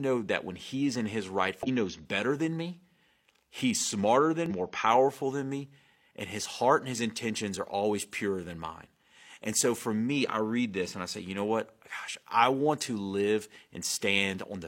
know that when he is in his rightful knows better than me, he's smarter than more powerful than me, and his heart and his intentions are always purer than mine. And so for me, I read this and I say, you know what? Gosh, I want to live and stand on the